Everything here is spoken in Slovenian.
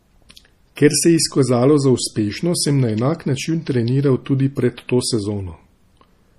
Ker se je izkazalo za uspešno, sem na enak način treniral tudi pred to sezono.